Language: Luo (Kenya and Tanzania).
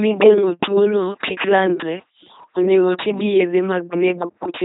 geng'o tuwono kik landre, onego oti gi yedhe mag nego kutego